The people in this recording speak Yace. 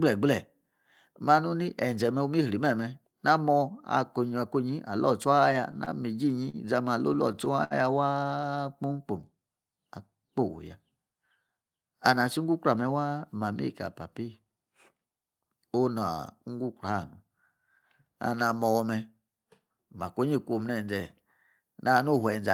gbe gle. Ma nu mi enze me emi sri meme. Na moor akii makunyi a;loor otua ya, na mi iji yi izame a loloo tchong aya waa kpung kpung. Akpoi ya. And asi ingi wcraa me waa a yi mamei kali papei o'naa ingi ukrua me alaa moor me makunyi ikuom nenze na haa nii ufua enze